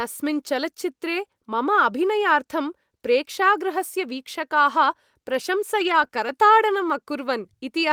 तस्मिन् चलच्चित्रे मम अभिनयार्थं प्रेक्षागृहस्य वीक्षकाः प्रशंसया करताडनं अकुर्वन् इति